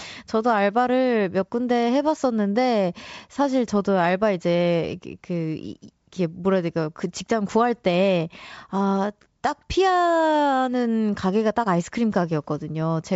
저도 알바를 몇 군데 해봤었는데, 사실 저도 알바 이제, 그, 이게 뭐라 해야 될까 그 직장 구할 때, 아, 딱 피하는 가게가 딱 아이스크림 가게였거든요.